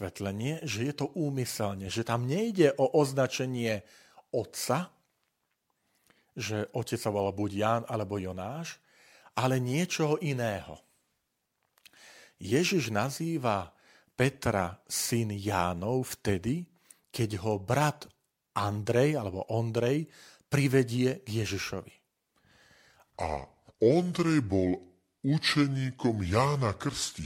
vysvetlenie, že je to úmyselne, že tam nejde o označenie otca, že otec sa volá buď Ján alebo Jonáš, ale niečoho iného. Ježiš nazýva Petra syn Jánov vtedy, keď ho brat Andrej alebo Ondrej privedie k Ježišovi. A Ondrej bol učeníkom Jána